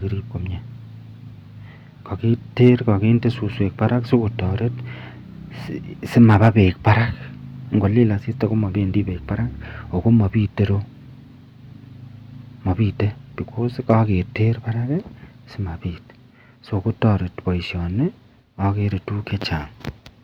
nikakirib komie kakiter akende suswek Barak sikotaret simaba bek Barak ngolil asista komabendik bek Barak akomabite iroyu mabite (because)Kaketer Barak simabit akotareti baishoni agere tuguk chechang